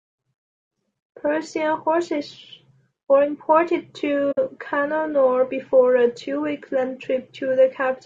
Persian horses were imported to Cannanore before a two-week land trip to the capital.